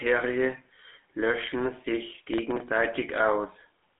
löschen sich gegenseitig aus.